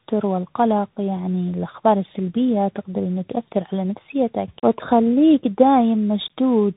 والقلق يعني الأخبار السلبية تقدر إنو تأثر على نفسيتك وتخليك دايم مشدود،